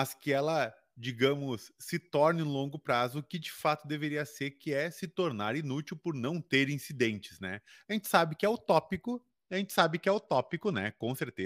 mas que ela, digamos, se torne no longo prazo o que de fato deveria ser, que é se tornar inútil por não ter incidentes, né? A gente sabe que é utópico, a gente sabe que é utópico, né? Com certeza,